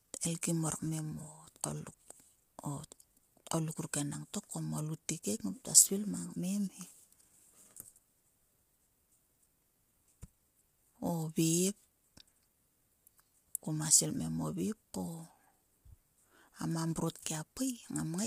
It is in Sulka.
elkim mor kmem o tgoluk. O tgoluk ruk ko mo lutek he ngom ktua svil kmem he. O vep. kuma svil kmem o vep ko ngama mrot kia pui ngam ngai